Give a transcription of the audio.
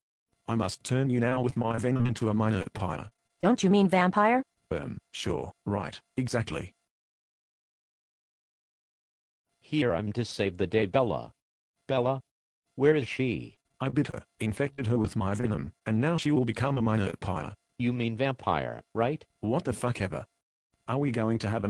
I must turn you now with my venom into a Meyerpire. Don't you mean vampire? Um, sure, right, exactly. Here I'm to save the day Bella. Bella? Where is she? I bit her, infected her with my venom, and now she will become a Meyerpire. You mean vampire, right? What the fuck ever. Are we going to have an